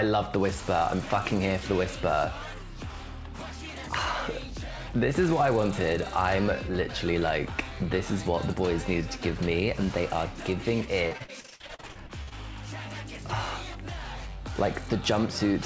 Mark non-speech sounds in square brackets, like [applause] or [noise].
love The Whisper. I'm fucking here for The Whisper. [sighs] this is what I wanted. I'm literally like, this is what the boys needed to give me, and they are giving it. Like the jumpsuits,